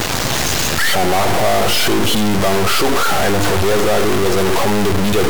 Shamarpa Chökyi Wangchug eine Vorhersage über seine kommende